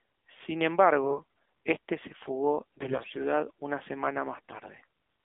Sin embargo, este se fugó de la ciudad una semana más tarde.